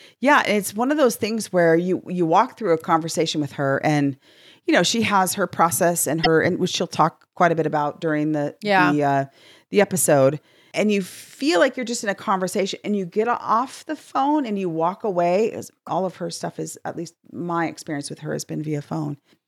Yeah, it's one of those things where you you walk through a conversation with her and you know, she has her process and her and which she'll talk quite a bit about during the yeah. the uh, the episode and you feel like you're just in a conversation and you get off the phone and you walk away as all of her stuff is at least my experience with her has been via phone